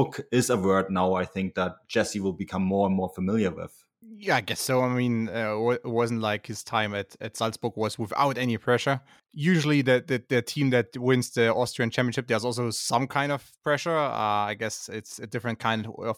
Druck is a word now. I think that Jesse will become more and more familiar with. Yeah, I guess so. I mean, uh, it wasn't like his time at, at Salzburg was without any pressure. Usually, the, the, the team that wins the Austrian championship, there's also some kind of pressure. Uh, I guess it's a different kind of